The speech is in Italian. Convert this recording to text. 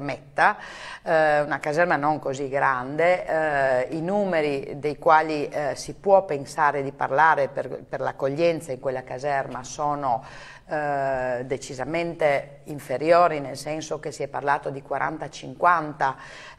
casermetta, eh, una caserma non così grande, eh, i numeri dei quali eh, si può pensare di parlare per, per l'accoglienza in quella caserma sono eh, decisamente inferiori, nel senso che si è parlato di 40-50